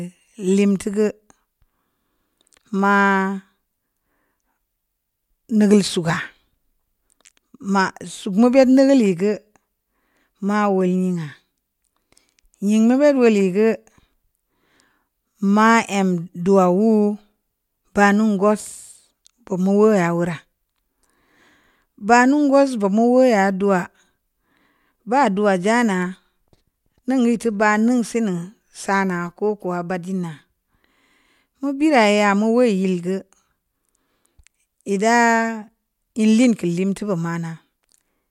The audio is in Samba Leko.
limta geu, maa maa nigeul suga, maa sug meu beh nigeul ya geu, maa wol nyigha. nying bed woleu geu, maa em duwaa wuu, baah nungwas, bob mu woya wora, baah nungwas bob meu woya wora, baa duwa jana, ningeu ii teu baah ningsini saa naa, kokowa badeun ya, meu birai ya meu woi nyil geu, ii daa inliin keu limteu be maa naa,